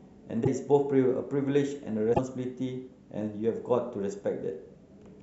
and is both a privilege and a responsibility and you've got to respect that